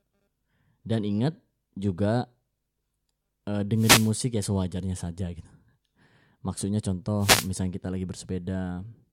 dan ingat juga uh, dengerin musik ya sewajarnya saja gitu maksudnya contoh misalnya kita lagi bersepeda